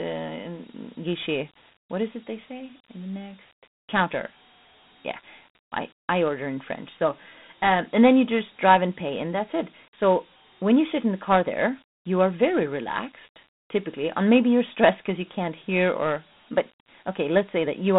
uh, guichet. What is it they say? In the next counter. Yeah. I, I order in French. So, um, and then you just drive and pay, and that's it. So when you sit in the car there, you are very relaxed typically, and maybe you're stressed because you can't hear or, but okay, let's say that you